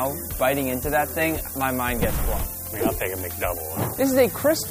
biting into that thing, my mind gets blown mean, I'll take a McDouble. This is a Crystal